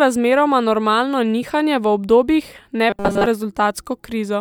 razmeroma normalno nihanje v obdobjih, ne pa za rezultatsko krizo.